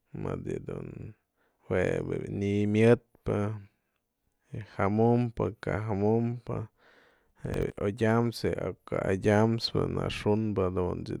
mëdë yë dun jue bi'i ni'iy myëtpë, je jamu'umpë kajamu'umpë, je otyamspë, je kë otyamspë, në xu'unbä dunt's